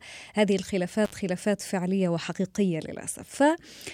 الخلافات خلافات فعلية وحقيقية للأسف